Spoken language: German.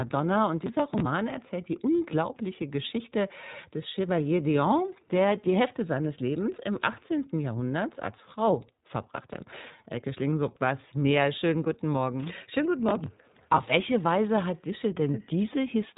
Madonna. Und dieser Roman erzählt die unglaubliche Geschichte des Chevalier Gedeon, der die Hälfte seines Lebens im 18. Jahrhundert als Frau verbrachte. Elke Schlingensuck, was mehr. Schönen guten Morgen. Schönen guten Morgen. Auf welche Weise hat Dische denn diese